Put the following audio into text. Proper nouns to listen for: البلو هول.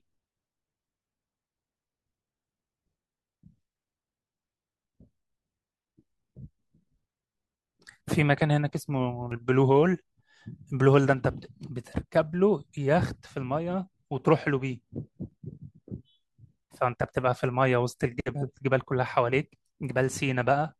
في مكان هناك اسمه البلو هول البلو هول ده انت بت- بتركب له يخت في الميه وتروح له بيه فانت بتبقى في الميه وسط الجبال الجبال كلها حواليك جبال سينا بقى